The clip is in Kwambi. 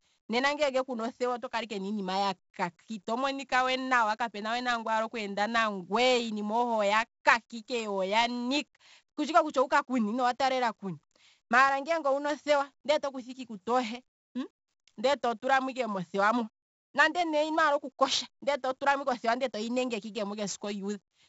nena ngele kapuna othewa oto kala ike niinima ya kaka, ito monika nawa, kapuna ngoka aala okweenda nangweye iinima yohe oya kaka ike yo oyanika, kutshi ike kutya owa taalela kuni na owuuka kuni, maala ngeenge owuna othewa ndele tokutha ike iikutu yohe ndele to tula mothewa mo, nande ne inwaala oku kosha, to tulamo ike othewa toyi nengeke ike esiku lyuudha,